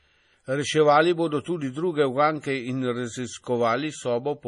Reševali bodo tudi druge uganke in raziskovali sobo